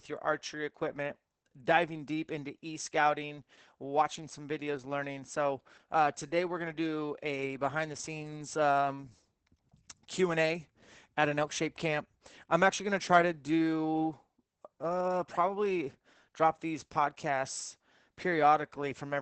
your archery equipment. Diving deep into e scouting, watching some videos, learning. So uh, today we're going to do a behind the scenes um, Q and A at an elk shape camp. I'm actually going to try to do uh, probably drop these podcasts periodically from